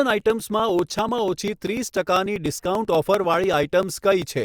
આઇટમ્સમાં ઓછામાં ઓછી ત્રીસ ટકાની ડિસ્કાઉન્ટ ઓફરવાળી આઇટમ્સ કઈ છે?